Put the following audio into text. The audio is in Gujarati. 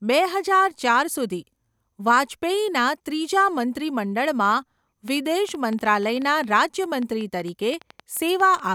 બે હજાર ચાર સુધી વાજપેયીના ત્રીજા મંત્રીમંડળમાં વિદેશ મંત્રાલયના રાજ્યમંત્રી તરીકે સેવા